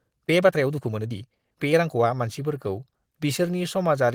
बे बाथ्रायाव दुखु मोनो दि बे रांख'आ मानसिफोरखौ बिसोरनि समाजारि